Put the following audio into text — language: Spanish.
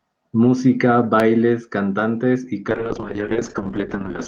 Música, bailes, cantantes y cargos mayores completan las